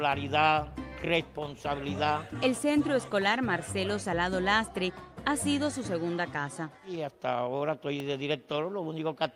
ejemplaridad, responsabilidad. El Centro Escolar Marcelo Salado Lastre ha sido su segunda casa. Y hasta ahora estoy de director, lo único que ha